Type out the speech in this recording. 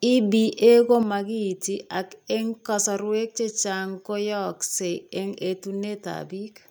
EBA ko makiinti ak eng' kasarwek chechang' koyaaykse eng' etuneap biik.